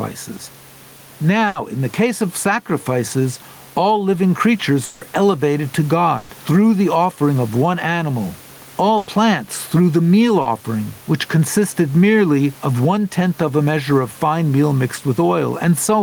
Now, in the case of sacrifices, all living creatures were elevated to God through the offering of one animal, all plants through the meal offering, which consisted merely of one tenth of a measure of fine meal mixed with oil, and so